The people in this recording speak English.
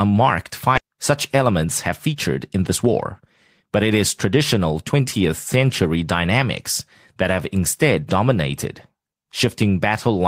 unmarked fighters. Such elements have featured in this war, but it is traditional 20th century dynamics that have instead dominated shifting battle